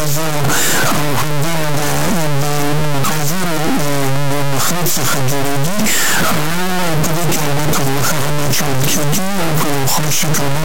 ممیزو او همدارنګه ا د ګازرو د مخلوط څخه جوړیګي او ا په دې کې البته غوښه هم اچول کېګي او په یو خاص شکل